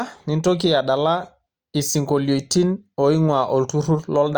nintoki adala isingolioitin oing'uaa olturur